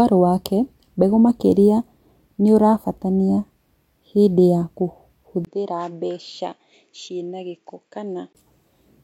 Mũgarũ wake, mbegũ makĩria nĩurabatania hĩndĩ ya kũhũthĩra mbegũ ciĩna gĩko kana